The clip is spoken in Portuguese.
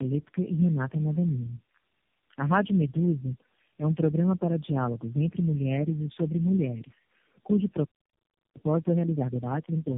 Frankalipka e Renata Nagamini. A Rádio Medusa é um programa para diálogos entre mulheres e sobre mulheres, cujo propósito é realizar debates em torno